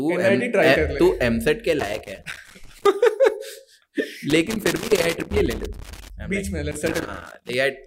तू तू एमसेट के लायक है लेकिन फिर भी ए आई ट्रिपल ले ले तू बीच में सेटल हाँ, ले आई